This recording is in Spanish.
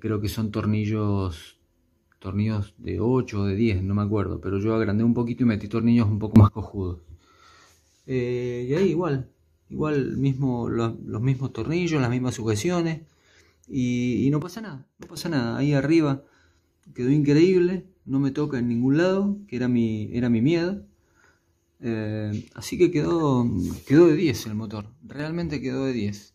creo que son tornillos tornillos de 8 o de 10, no me acuerdo, pero yo agrandé un poquito y metí tornillos un poco más cojudos. Eh, y ahí igual, igual mismo, los, mismos tornillos, las mismas sujeciones, y, y, no pasa nada, no pasa nada. Ahí arriba quedó increíble, no me toca en ningún lado, que era mi, era mi miedo. Eh, así que quedó, quedó de 10 el motor, realmente quedó de 10.